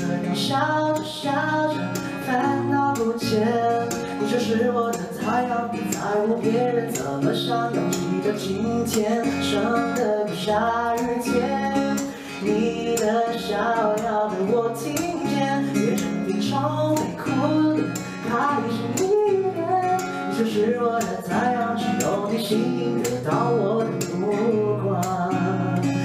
这样笑着笑着，烦恼不见。你就是我的太阳，在乎别人怎么想。要你的今天生的不傻雨你的笑要被我听。愁眉苦脸，开心一点。你就是我的太阳，只有你吸引得到我的目光。